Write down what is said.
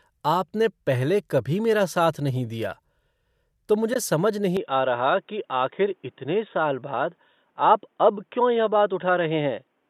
आपने पहले कभी मेरा साथ नहीं दिया। तो मुझे समझ नहीं आ रहा कि आखिर इतने साल बाद आप अब क्यों यह बात उठा रहे हैं?